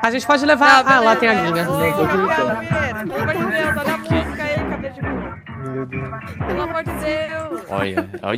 A gente pode levar... Ah, ah lá tem a linha. Meu Deus. Pelo amor de Deus. Olha, olha,